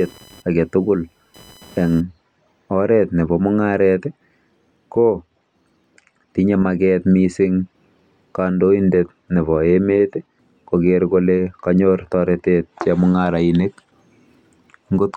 age tugul eng' oret nepo mung'aret i , ko tinye maket missing' kandoindet nepo emet koker kole kanyor taretet chemung'arainik. Ngot